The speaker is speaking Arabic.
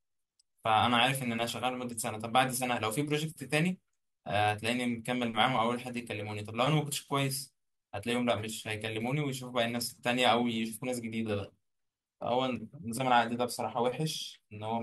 فانا عارف ان انا شغال لمده سنه طب بعد سنه لو في بروجكت تاني آه، هتلاقيني مكمل معاهم او اول حد يكلموني طب لو انا ما كنتش كويس هتلاقيهم لا مش هيكلموني ويشوفوا بقى الناس التانية او يشوفوا ناس جديده بقى فهو نظام العقد ده بصراحه وحش ان هو